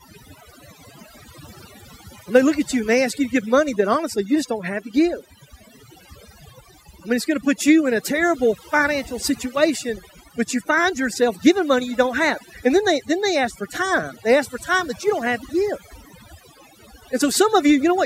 And they look at you and they ask you to give money that honestly you just don't have to give. I mean, it's going to put you in a terrible financial situation, but you find yourself giving money you don't have. And then they, then they ask for time. They ask for time that you don't have to give. And so some of you, you know what?